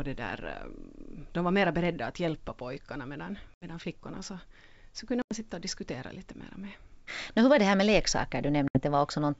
det där, ehm, de var mera beredda att hjälpa pojkarna medan, medan flickorna så, så kunde sitta och diskutera lite mera med. Nu, hur var det här med leksaker? Du nämnde att det var också någonting